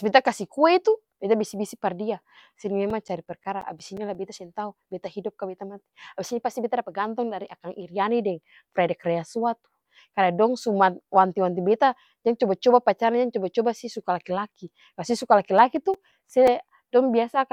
beta kasi kue itu beta bisi-bisi par dia se ni memang cari perkara abis ini lah beta seng tau beta hidup ka beta mati, abis ini pasti beta dapa gantong dari akang iriani deng fredrik leasuat itu, karna dong su wanti-wanti beta jang coba-coba pacaran, jang coba-coba se suka laki-laki, kalu se suka laki-laki itu se dong biasa